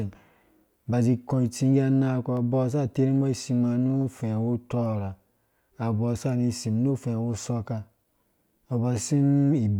ba ikɔɔ tsingge na nãng akase abɔ saka za tirhũmbɔ sim bɔ ngã nu fɛɛ wu tɔrrha abo saka nĩ sĩm nũ fɛɛ wu sokka mbɔ ba sĩm